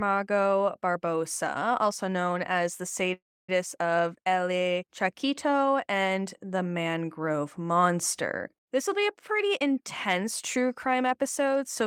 Camargo Barbosa, also known as the sadist of El Chaquito and the Mangrove Monster. This will be a pretty intense true crime episode, so